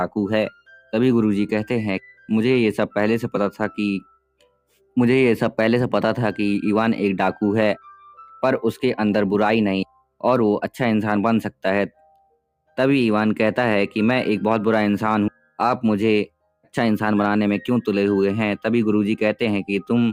डाकू है तभी जी कहते हैं मुझे ये सब पहले से पता था कि मुझे ये सब पहले से पता था कि ईवान एक डाकू है पर उसके अंदर बुराई नहीं और वो अच्छा इंसान बन सकता है तभी ईवान कहता है कि मैं एक बहुत बुरा इंसान हूँ आप मुझे अच्छा इंसान बनाने में क्यों तुले हुए हैं तभी गुरुजी कहते हैं कि तुम